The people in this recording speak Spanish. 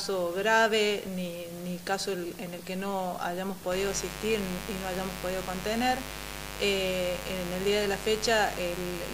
caso grave ni caso en el que no hayamos podido asistir y no hayamos podido contener. Eh, en el día de la fecha eh,